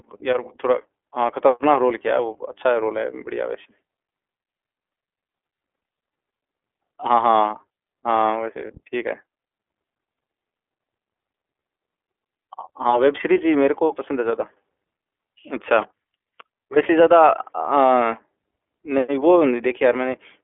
यार थोड़ा हाँ खतरनाक रोल किया है वो अच्छा रोल है बढ़िया वैसे हाँ हाँ हाँ वैसे ठीक है हाँ वेब सीरीज ही मेरे को पसंद है ज़्यादा अच्छा वैसे ज़्यादा आ, नहीं वो नहीं देखी यार मैंने